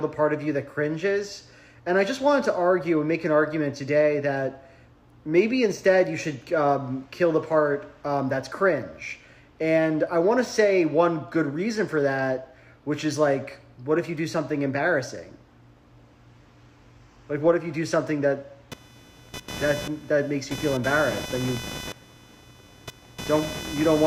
the part of you that cringes. And I just wanted to argue and make an argument today that maybe instead you should um, kill the part um, that's cringe. And I want to say one good reason for that, which is like, what if you do something embarrassing? Like, what if you do something that that that makes you feel embarrassed then you don't you don't